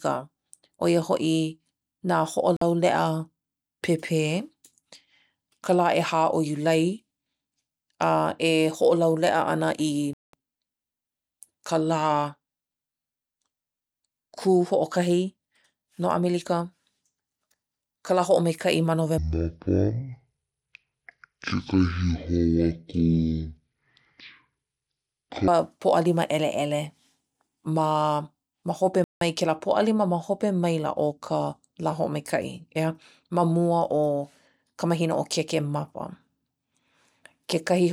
ʻoia hoʻi nā hoʻolauleʻa pēpē. ka lā ʻehā o iulai. a, e hoʻolauleʻa ana i ka lā kū hoʻokahi no ʻamelika? ka lā hoʻomaikaʻi ma nowemapa? kekahi hou aku ka pōʻalima ʻeleʻele ma ma hope mai kēlā pōʻalima ma hope maila o ka lā hoʻomaikaʻi, ʻeā? ma mua o ka mahina o kēkēmapa. kekahi